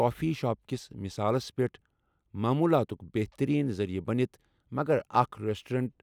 کافی shop کِس مثالَس منٛز معلوٗماتُک بہتٔریٖن ذٔریعہٕ بٔنِتھ، مگر اکھ ریسٹوریٹر